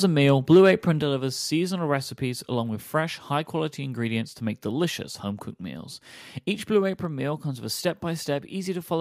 a meal, Blue Apron delivers seasonal recipes along with fresh, high quality ingredients to make delicious home cooked meals. Each Blue Apron meal comes with a step by step, easy to follow